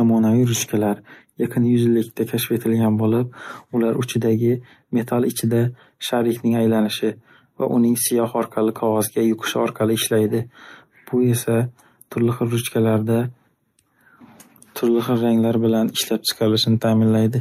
Zamonaviy ruchkalar yaqin yuz yillikda kashf etilgan bo’lib, ular uchidagi metal ichida sharikning aylanishi va uning siyoh orqali qog’ozga yuqishi orqali ishlaydi. Bu esa turli xil ruchkalarda turli xil ranglar bilan ishlab chiqarilishini taminlaydi.